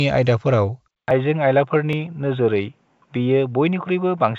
आयदाफोराव, आयजें-आयलाफोरनि नोजोरै बेयो बयनिख्रुयबो